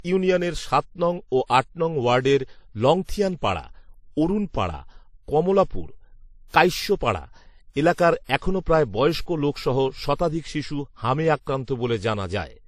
ইউনিয়নের সাত নং ও আট নং ওয়ার্ডের লঙথিয়ান পাড়া, অরুন পাড়া, কমলাপুর, কাইশ্যো পাড়া এলাকার এখনো প্রায় বয়স্ক লোকসহ শতাধিক শিশু হামে আক্রান্ত বলে জানা যায়